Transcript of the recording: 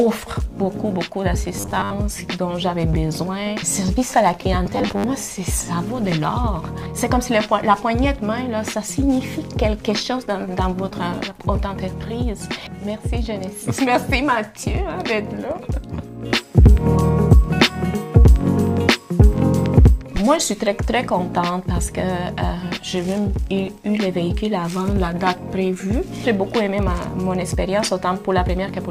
offrent beaucoup, beaucoup d'assistance dont j'avais besoin. Service à la clientèle, pour moi, c'est ça vaut de l'or. C'est comme si la poignée de main, là, ça signifie quelque chose dans, votre, euh, entreprise. Merci, Genesis. Merci, Mathieu, hein, d'être là. moi, je suis très, très contente parce que euh, j'ai eu, eu les véhicules avant la date prévue. J'ai beaucoup aimé ma, mon expérience, autant pour la première que pour